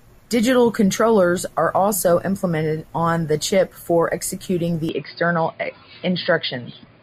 Digital controllers are also implemented on the chip for executing the external instructions.